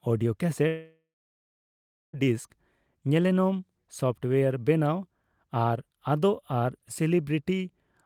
audio cassette disc, ᱧᱮᱱᱮᱞᱚᱢ, software ᱵᱮᱱᱟᱣ ᱟᱨ ᱟᱫᱚᱜ ᱟᱨ ᱥᱮᱞᱤᱵᱨᱤᱴᱤ